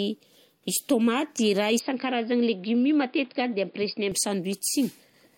misy tômaty, raha isan-karazagny légume io matetika de ampiraisiny amin'ny sandwich io,